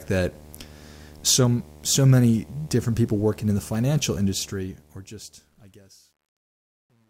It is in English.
that so so many different people working in the financial industry, or just I guess when you're